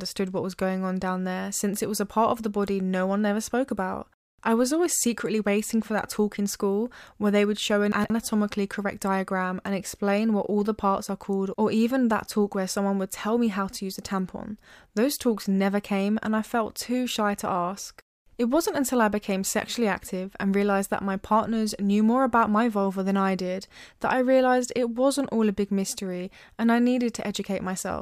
understood what was going on down there, since it was a part of the body no one ever spoke about. I was always secretly waiting for that talk in school where they would show an anatomically correct diagram and explain what all the parts are called, or even that talk where someone would tell me how to use a tampon. Those talks never came, and I felt too shy to ask. It wasn't until I became sexually active and realised that my partners knew more about my vulva than I did that I realised it wasn't all a big mystery and I needed to educate myself.